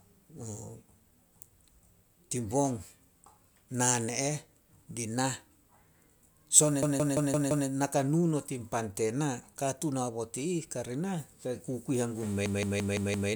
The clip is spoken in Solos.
tin bong, naan eh di nah, son ena ka nu not in pan tena, katuun haobot i ih kari nah kei kui hangum me